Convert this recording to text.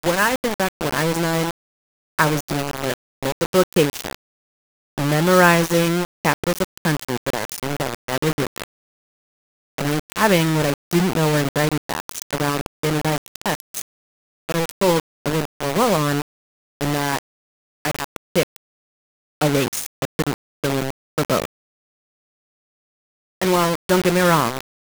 when I think back to when I was nine, I was dealing with multiplication, memorizing capitals of countries that I assumed I would never visit, and I was having what I didn't know were anxiety attacks around the standardized tests that I was told I wouldn't score well on and that I'd have to pick a race. I couldn't fill in for both. And while, don't get me wrong,